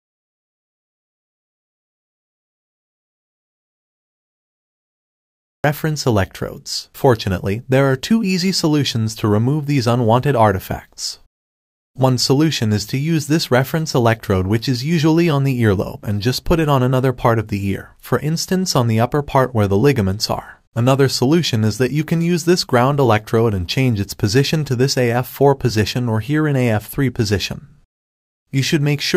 reference electrodes. Fortunately, there are two easy solutions to remove these unwanted artifacts. One solution is to use this reference electrode which is usually on the earlobe and just put it on another part of the ear, for instance on the upper part where the ligaments are. Another solution is that you can use this ground electrode and change its position to this AF4 position or here in AF3 position. You should make sure